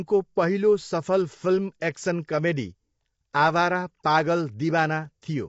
उनको पहिलो सफल film action comedy, Awara Pagal Deewana थियो।